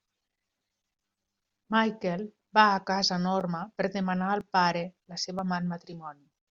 Michael va a casa Norma per demanar al pare la seva mà en matrimoni.